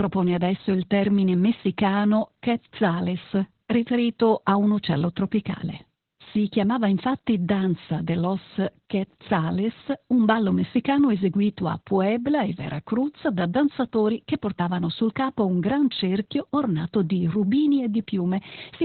propone adesso il termine messicano Quetzales, riferito a un uccello tropicale. Si chiamava infatti Danza de los Quetzales, un ballo messicano eseguito a Puebla e Veracruz da danzatori che portavano sul capo un gran cerchio ornato di rubini e di piume,